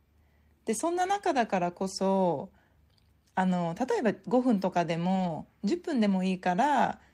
で、そんな中だからこそ、あの、例えば5分とかでも、10分でもいいから、